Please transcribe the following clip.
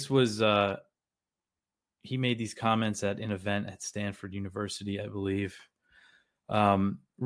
was uh, he made these comments at an event at Stanford University, I believe. Um,